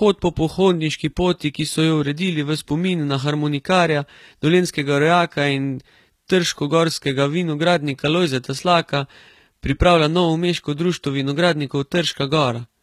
po pohodniški poti, ki so jo uredili v spomin na harmonikarja, dolenjskega rojaka in trškogorskega vinogradnika Lojzeta Slaka, pripravlja novomeško Društvo vinogradnikov Trška gora.